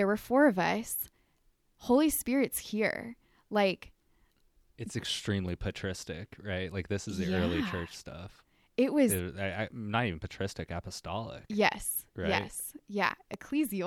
were four of us. Holy Spirit's here. Like it's extremely patristic, right? Like this is the yeah. early church stuff. It was, it, I, I, not even patristic, apostolic. Yes. Right? Yes. Yeah. Ecclesial.